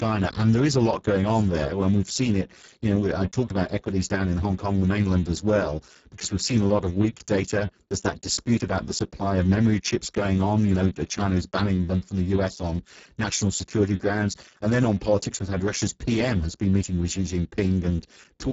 China, and there is a lot going on there. When we've seen it, you know, we, I talked about equities down in Hong Kong, the mainland as well, because we've seen a lot of weak data there's that dispute about the supply of memory chips going on. You know, China is banning them from the US on national security grounds. And then on politics, we've had Russia's PM has been meeting with Xi Jinping and talked